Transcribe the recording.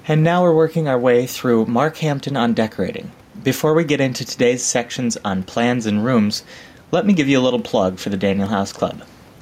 and now we're working our way through Mark Hampton on decorating. Before we get into today's sections on plans and rooms, let me give you a little plug for the Daniel House Club.